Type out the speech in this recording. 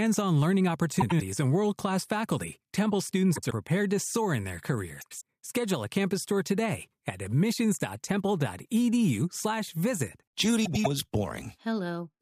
hands on learning opportunities and world class faculty, Temple students are prepared to soar in their careers. Schedule a campus tour today at admissions.temple.edu/slash visit. Judy was boring. Hello.